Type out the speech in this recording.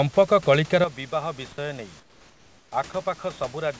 ଚମ୍ପକକଳିକାର ବିବାହ ବିଷୟ ନେଇ, ଆଖପାଖ ସବୁ ରାଜ୍ୟରେ